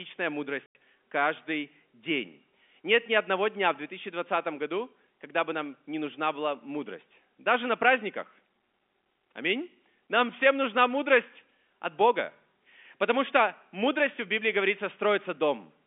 практичная мудрость каждый день. Нет ни одного дня в 2020 году, когда бы нам не нужна была мудрость даже на праздниках. Аминь. Нам всем нужна мудрость от Бога. Потому что мудростью в Библии говорится строится дом.